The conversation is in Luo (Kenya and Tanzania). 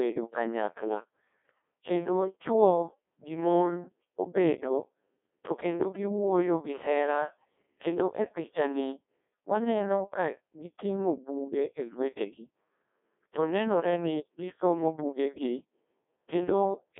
obedo kanyakla kendo chuo gi mon obedo to kendo giwuoyo gi hera to kendo e pichani waneno ka giting'o buge elwetegi. To nenore ni gisomo bugegi kendo